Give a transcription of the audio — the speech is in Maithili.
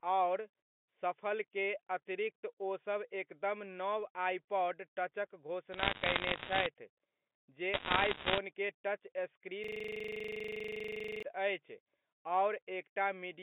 आओर शफलके अतिरिक्त ओसब एकदम नव आइपॉड टचक घोषणा कयने छथि, जे आइफोनके टच स्क्रीन अछि आओर एकटा मीडिया